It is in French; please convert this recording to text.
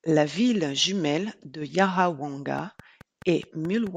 La ville jumelle de Yarrawonga est